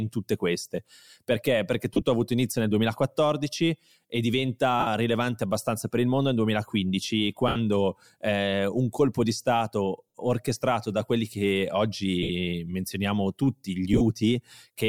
in tutte queste, perché? Perché tutto ha avuto inizio nel 2014 e diventa rilevante abbastanza per il mondo nel 2015, quando eh, un colpo di Stato orchestrato da quelli che oggi menzioniamo tutti, gli UTI,